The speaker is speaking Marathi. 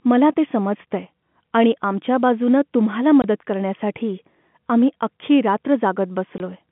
मला ते समजतंय आणि आमच्या बाजूनं तुम्हाला मदत करण्यासाठी आम्ही अख्खी रात्र जागत बसलोय.